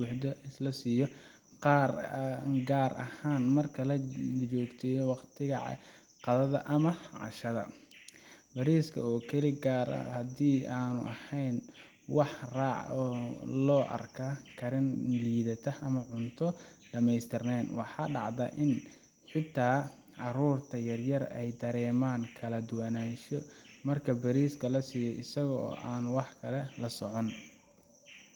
buuxda loo siiyo gaar ahaan marka lajogteeyo uwaqtiyah qadada ama cashad, bariiska oo kaligiis gaar hadii aan leheen wax raac loo arka karin liidata.